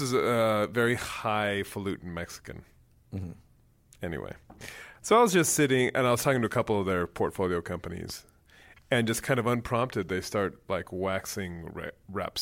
is a very highfalutin mexican mm-hmm. anyway so i was just sitting and i was talking to a couple of their portfolio companies and just kind of unprompted they start like waxing ra-